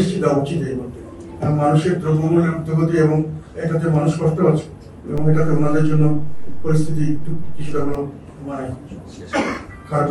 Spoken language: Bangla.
দৃষ্টি দেওয়া উচিত এই মধ্যে মানুষের দ্রব্যমূল্যের উদ্যোগতি এবং এটাতে মানুষ কষ্ট পাচ্ছে এবং এটাতে ওনাদের জন্য পরিস্থিতি একটু কিছুটা হলো মানে খারাপের